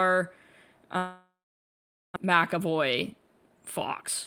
McAvoy, Fox.